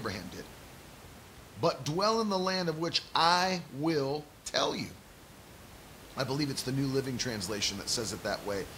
Abraham did, but dwell in the land of which I will tell you. I believe it's the New Living Translation that says it that way.